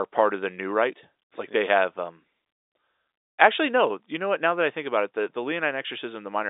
part of the new rite. Like yeah. they have um actually no, you know what, now that I think about it, the, the Leonine exorcism, the minor